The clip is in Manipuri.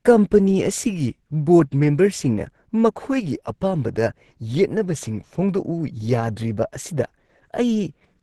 ꯀꯝꯄꯅꯤ ꯑꯁꯤꯒꯤ ꯕꯣꯔꯗ ꯃꯦꯝꯕꯔꯁꯤꯡꯅ ꯃꯈꯣꯏꯒꯤ ꯑꯄꯥꯝꯕꯗ ꯌꯦꯠꯅꯕꯁꯤꯡ ꯐꯣꯡꯗꯣꯛꯎ ꯌꯥꯗ꯭ꯔꯤꯕ ꯑꯁꯤꯗ ꯑꯩ